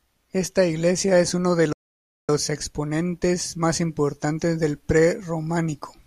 Esta iglesia es uno de los exponentes más importantes del pre-románico.